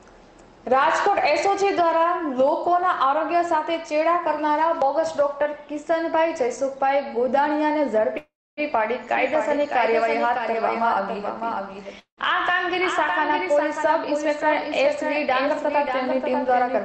Rajkot SOG દ્વારા લોકોના આરોગ્ય સાથે ચેડા કરનારા બોગસ ડોક્ટર કિશનભાઈ જયસુખભાઈ ગોદાણિયાને ઝડપી પાડી કાયદેસરની કાર્યવાહી હાથ ધરવામાં આવી હતી આ કામગીરી શાખાના police sub inspector S V Dangar તથા તેમની ટીમ દ્વારા કરવામાં આવી